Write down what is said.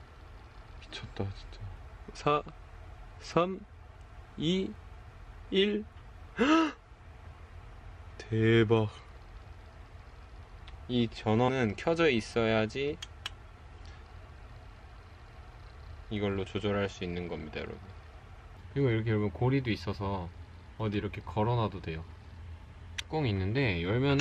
미쳤다, 진짜. 4, 3, 2, 1. 대박. 이 전원은 켜져 있어야지 이걸로 조절할 수 있는 겁니다, 여러분. 그리고 이렇게 여러분 고리도 있어서 어디 이렇게 걸어놔도 돼요. 뚜껑이 있는데 열면은